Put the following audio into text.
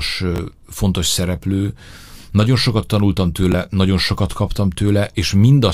fontos szereplő. Nagyon sokat tanultam tőle, nagyon sokat kaptam tőle, és mindazt,